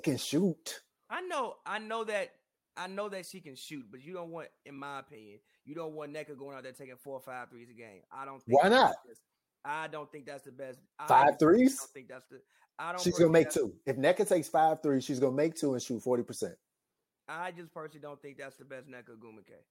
can shoot. I know, I know that I know that she can shoot, but you don't want, in my opinion, you don't want Nneka going out there taking four or five threes a game. I don't think why not? I don't think that's the best. Five I threes? I don't think that's the I don't She's gonna make two. If Nneka takes five threes, she's gonna make two and shoot 40%. I just personally don't think that's the best Nneka Ogwumike